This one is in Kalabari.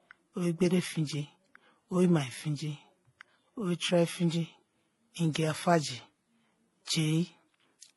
oyi gbere finji, oyi mai finji, oyi trei finji ingia faji, jei,